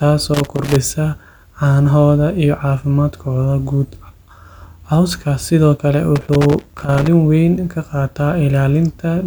taasoo kordhisa caanahooda iyo caafimaadkooda guud cawska sidoo kale wuxuu kaalin weyn ka qaataa ilaalinta